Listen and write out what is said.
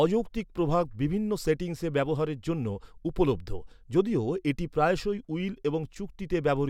অযৌক্তিক প্রভাব বিভিন্ন সেটিংসে ব্যবহারের জন্য উপলব্ধ, যদিও এটি প্রায়শই উইল এবং চুক্তিতে ব্যবহৃত